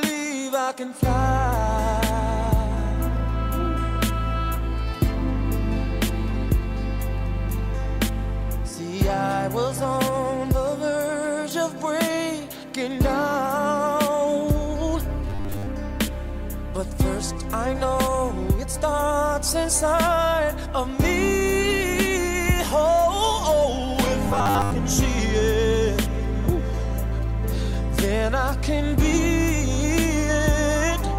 can fly. See, I was on the verge of breaking down. But first, I know it starts inside of me. Oh, oh, oh if I can see it, then I can be.